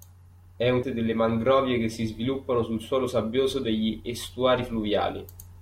È un delle mangrovie che si sviluppano sul suolo sabbioso degli estuari fluviali.